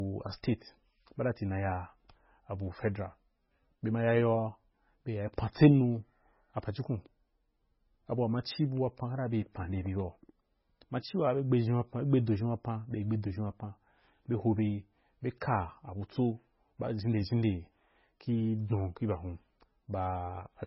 a state badati na ya abu federal bema ya yoa be yaa pantse nuu a pajukun abu wa ma ci bu wapan kata beri pan nde bu bau maci be gbe ʒhen wapan be gbedo ʒhen wapan be gbedon ʒhen wapan be hobe be ka abutso baa jinderi-jinderi ki don ki bahun ba a